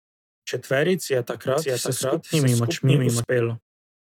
Četverici je takrat s skupnimi močmi uspelo.